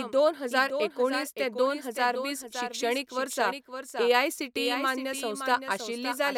ही दोन हजार एकुणीस ते दोन हजार वीस शिक्षणीक वर्सा एआयसीटीई मान्य संस्था आशिल्ली जाल्यार